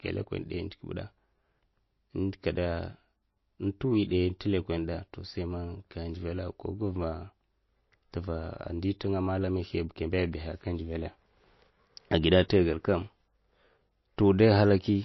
de? Ko ehn ndik nbuda? An ndika'kada an ntewi de n' te lèkonè dè sei man nga nde vala ko guv'va nteva nde ntenga mala mi hiya ba ka baha an nka ndu vala agida ntai ai gadkam nta wudai an ghalaki